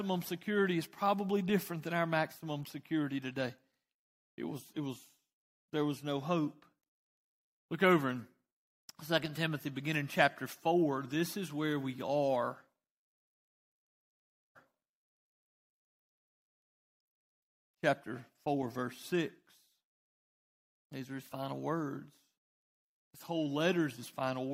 security is probably different than our maximum security today. It was, it was, there was no hope. Look over in 2 Timothy, beginning chapter 4, this is where we are chapter 4, verse 6. These are his final words. This whole letter is his final